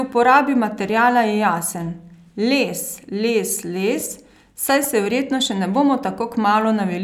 uporabi materiala je jasen: 'Les, les, les, saj se verjetno še ne bomo tako kmalu